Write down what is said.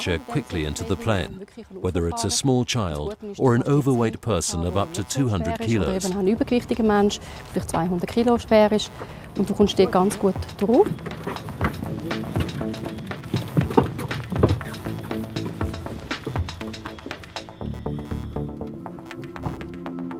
quickly into the plane, whether it's a small child or an overweight person of up to 200 kilos.